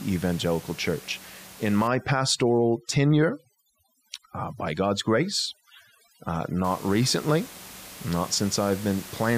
evangelical church. In my pastoral tenure, uh, by God's grace, uh, not recently, not since I've been planting